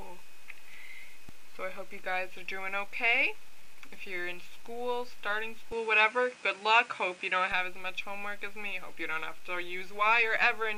So I hope you guys are doing okay. If you're in school, starting school, whatever, good luck. Hope you don't have as much homework as me. Hope you don't have to use wire ever in